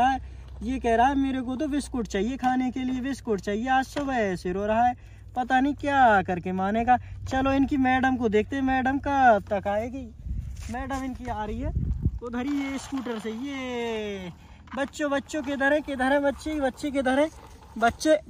रहा है ये कह रहा है मेरे को तो बिस्कुट चाहिए खाने के लिए बिस्कुट चाहिए आज सुबह ऐसे रो रहा है पता नहीं क्या करके मानेगा चलो इनकी मैडम को देखते हैं मैडम कब तक आएगी मैडम इनकी आ रही है उधर ही ये स्कूटर से ये बच्चों बच्चों के धरे किधर है बच्चे बच्चे के धरे बच्चे